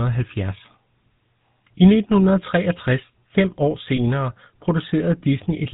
1970. I 1963, fem år senere, producerede Disney et